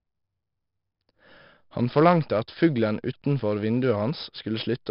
Han forlangte at fuglen utenfor vinduet hans skulle slutte